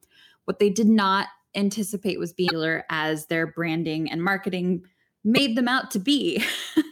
What they did not anticipate was being popular as their branding and marketing made them out to be.